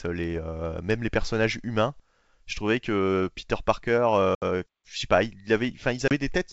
même les personnages humains. Je trouvais que Peter Parker, je sais pas, ils avaient des têtes